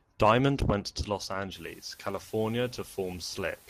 Diamond went to Los Angeles, California to form Slick